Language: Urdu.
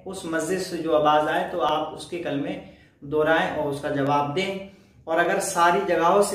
اس مسجد سے جو آواز آئے تو آپ اس کے کلمے دہرائیں اور اس کا جواب دیں اور اگر ساری جگہوں